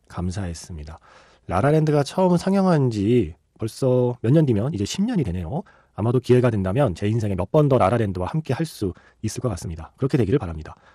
감사했습니다. 라라랜드가 처음 상영한 지 벌써 몇 년 뒤면 이제 10년이 되네요. 아마도 기회가 된다면 제 인생에 몇 번 더 라라랜드와 함께 할 수 있을 것 같습니다. 그렇게 되기를 바랍니다.